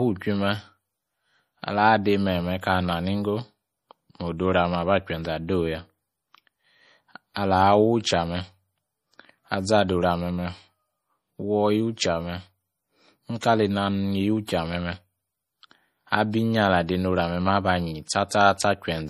a'fulgur me' ala doi ui'many me, akan na ninge, modo oruame alba chmenza adoh ya. Ala uu cha Me, azado orua met met woye lucha me, ika le ni a' yucha nemé abingi ala al de no nia meme'aba Ingi cha cha cha achuenza